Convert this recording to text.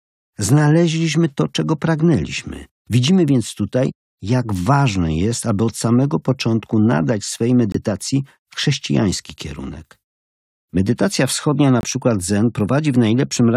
Znaleźliśmy to, czego pragnęliśmy. Widzimy więc tutaj, jak ważne jest, aby od samego początku nadać swej medytacji chrześcijański kierunek. Medytacja wschodnia, na przykład zen, prowadzi w najlepszym